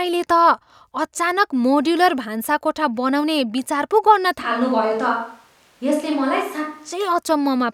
त अचानक मोड्युलर भान्साकोठा बनाउने विचार पो गर्नथाल्नुभयो त! यसले मलाई साँच्चै अचम्ममा